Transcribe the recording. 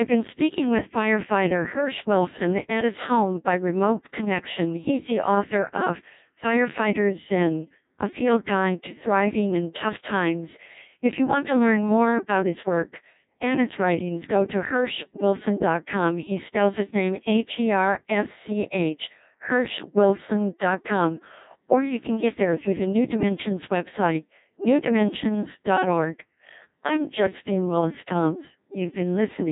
I've been speaking with firefighter Hersch Wilson at his home by remote connection. He's the author of Firefighter Zen, a field guide to thriving in tough times. If you want to learn more about his work and his writings, go to herschwilson.com. He spells his name H E R S C H, herschwilson.com. Or you can get there through the New Dimensions website, newdimensions.org. I'm Justine Willis Toms. You've been listening